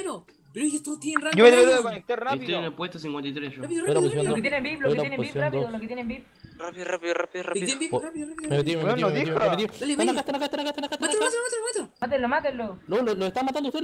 Yo en el puesto 53 pues, Lo que tienen VIP, lo que tienen VIP, rápido, Rápido, rápido, oh, rápido, Me No, lo, matando ustedes,